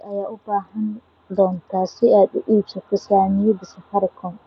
ah ayaad u baahan doontaa si aad u iibsato saamiyada safaricom?